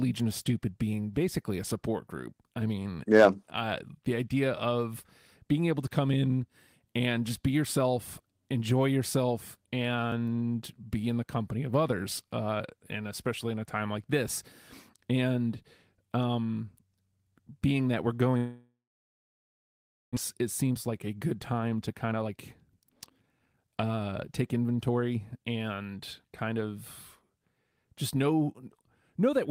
Legion of Stupid being basically a support group. I mean, yeah, uh, the idea of being able to come in and just be yourself, enjoy yourself, and be in the company of others, uh, and especially in a time like this, and um, being that we're going it seems like a good time to kind of like uh, take inventory and kind of just know know that